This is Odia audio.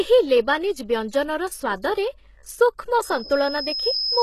ଏହି ଲେବାନିଜ୍ ବ୍ୟଞ୍ଜନର ସ୍ୱାଦରେ ସୂକ୍ଷ୍ମ ସନ୍ତୁଳନ ଦେଖି ମୁଁ